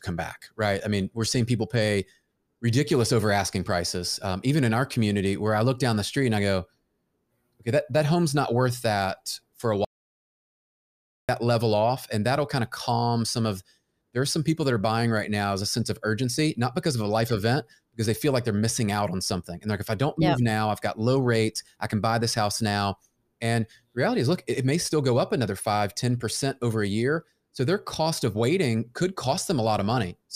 come back, right? I mean, we're seeing people pay ridiculous over asking prices, um, even in our community, where I look down the street and I go, okay, that, that home's not worth that for a that level off and that'll kind of calm some of there are some people that are buying right now as a sense of urgency, not because of a life event, because they feel like they're missing out on something. And like, if I don't move now, I've got low rates, I can buy this house now. And reality is, look, it may still go up another five, 10% over a year. So their cost of waiting could cost them a lot of money.